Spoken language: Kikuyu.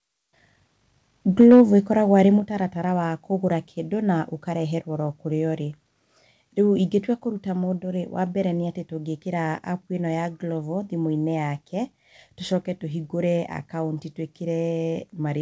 Glovo ĩkoragwo arĩ mũtaratara wa kũgũra kĩndũ na ũkareherwo oro kũrĩa ũrĩ. Rĩu, ingĩtua kũruta mũndũ-rĩ, wambere nĩ atĩ tũngĩkĩra app ĩno ya Glovo thimũ-inĩ yake, tũcoke tũhingũre akaunti twĩkĩre